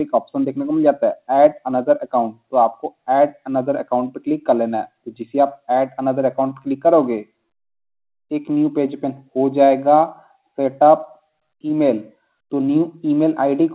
एक ऑप्शन देखने को मिल जाता है ऐड अनदर अकाउंट तो आपको ऐड अनदर अकाउंट पर क्लिक कर लेना है तो जिसे आप ऐड अनदर अकाउंट पर क्लिक करोगे एक न्यू पेज पेन हो जाएगा सेटअप ई तो न्यू ई मेल